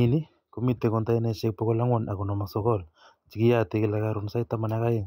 komiite konteinaishek 459, chekeyaate kila kaaroon saait tamaan ak aeng'